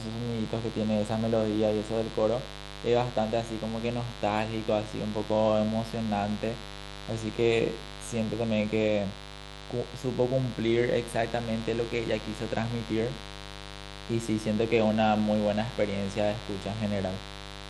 esos soniditos que tiene esa melodía y eso del coro, es bastante así como que nostálgico, así un poco emocionante, así que siento también que cu- supo cumplir exactamente lo que ella quiso transmitir y sí siento que una muy buena experiencia de escucha en general.